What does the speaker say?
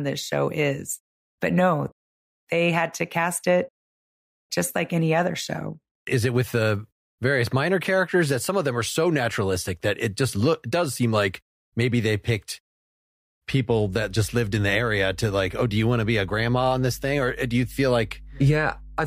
this show is. But no, they had to cast it just like any other show. Is it with the various minor characters that some of them are so naturalistic that it just look, does seem like maybe they picked people that just lived in the area to like, oh, do you want to be a grandma on this thing? Or uh, do you feel like, yeah, I